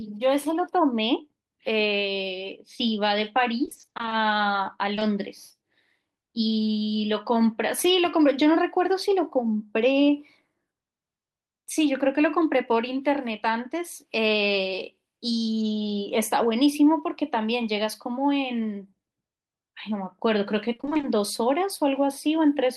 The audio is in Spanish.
yo ese lo tomé. eh, sí, va de París a, a Londres y lo compra. Sí, lo compré. Yo no recuerdo si lo compré. Sí, yo creo que lo compré por internet antes eh, y está buenísimo porque también llegas como en ay, no me acuerdo, creo que como en dos horas o algo así, o en tres